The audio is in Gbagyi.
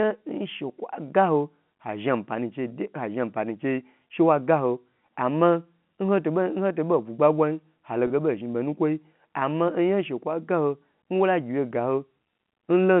shekwogho a zhampani chede ha zhanp aniche ama nho tobo bugba bwan holo ge hobo zhi bonukwo ama oyan shekwaga nwe lagye gaho